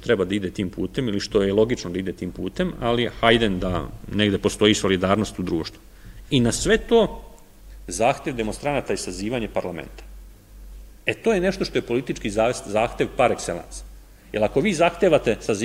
treba da ide tim putem ili što je logično da ide tim putem, ali hajden da negde postoji solidarnost u društvu. I na sve to zahtev demonstranata i sazivanje parlamenta. E to je nešto što je politički zahtev par excellence. Jer ako vi zahtevate sazivanje